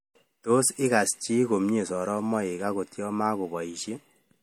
Tos igas chii komyee soromaik angotv yaa magobaiishe